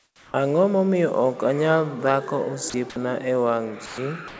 ? 'Ang'o Momiyo Ok Anyal Dhako Osiepna e Wang' Ji? â€TM